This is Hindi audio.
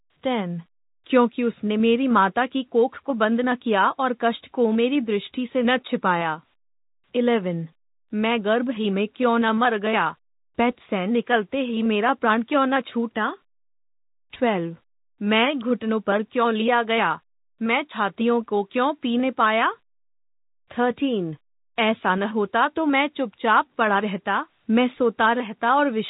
टेन क्योंकि उसने मेरी माता की कोख को बंद न किया और कष्ट को मेरी दृष्टि से न छिपाया इलेवन मैं गर्भ ही में क्यों न मर गया पेट से निकलते ही मेरा प्राण क्यों न छूटा ट्वेल्व मैं घुटनों पर क्यों लिया गया मैं छातियों को क्यों पीने पाया थर्टीन ऐसा न होता तो मैं चुपचाप पड़ा रहता मैं सोता रहता और